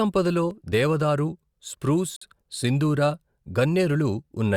వృక్షసంపదలో దేవదారు, స్ప్రూస్, సిందూర, గన్నేరులు